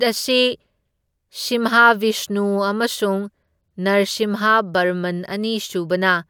ꯑꯁꯤ ꯁꯤꯝꯍꯥꯕꯤꯁꯅꯨ ꯑꯃꯁꯨꯡ ꯅꯔꯁꯤꯝꯍꯥꯕꯔꯃꯟ ꯑꯅꯤ ꯁꯨꯕꯅ